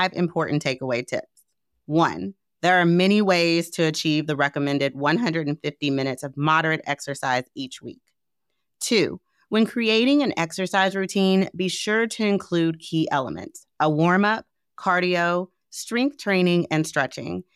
important takeaway tips. One, there are many ways to achieve the recommended 150 minutes of moderate exercise each week. Two, when creating an exercise routine, be sure to include key elements a warm up, cardio, strength training, and stretching,